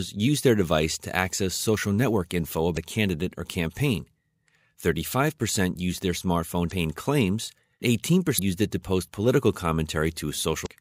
use their device to access social network info about a candidate or campaign. 35% used their smartphone campaign claims. 18% used it to post political commentary to a social